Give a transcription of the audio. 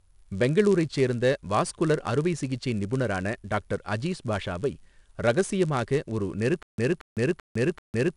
பெங்களூரைச் சேர்ந்த வாஸ்குலர் அறுவை சிகிச்சை நிபுணரான டாக்டர் அஜீஸ் பாஷாவை ரகசியமாக ஒரு நெருக்கமான செய்து